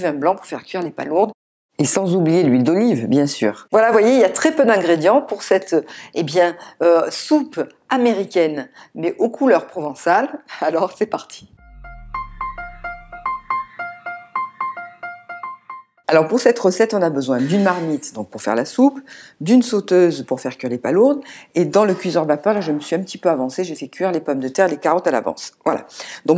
vin blanc pour faire cuire les palourdes. Et sans oublier l'huile d'olive, bien sûr. Voilà, vous voyez, il y a très peu d'ingrédients pour cette eh bien, euh, soupe américaine, mais aux couleurs provençales. Alors c'est parti. Alors pour cette recette, on a besoin d'une marmite donc pour faire la soupe, d'une sauteuse pour faire cuire les palourdes, et dans le cuiseur vapeur, là, je me suis un petit peu avancée, j'ai fait cuire les pommes de terre, les carottes à l'avance. Voilà. Donc